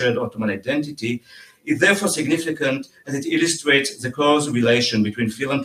shared Ottoman identity is therefore significant as it illustrates the close relation between philanthropy